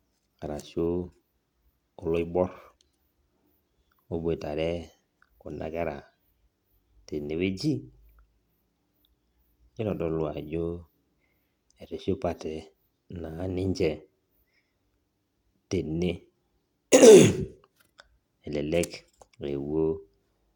arashu oloibor oboitare kuna kera tenewueji nitodolu ajo etishipate na ninche tene, elelek ewuo